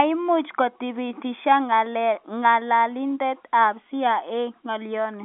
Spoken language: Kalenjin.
Maimuuch koitibitisyan ng'alalindet ab CIA ng'alyoni